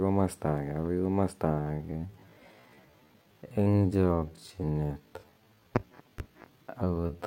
komasta age akoi komasta age eng' chakchinet, ako